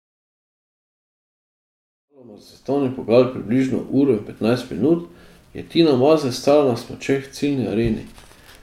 je bilo do začetka včerajšnjega slaloma za svetovni pokal približno uro in petnajst minut, je Tina Maze stala na smučeh v ciljni areni.